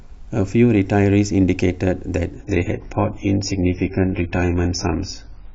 A few retirees indicated that they had poured in significant retirement sums